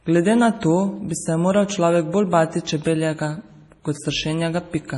Glede na to bi se moral človek bolj bati čebeljega kot sršenjega pika.